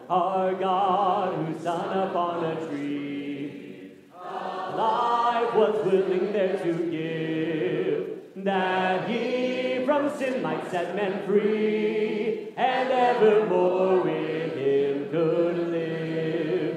was willing there to give, that he from sin might set men free, and evermore